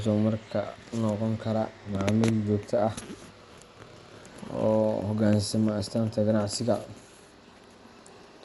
markaa noqon kara macaamiil joogto ah oo u hogaansama astaanta ganacsiga.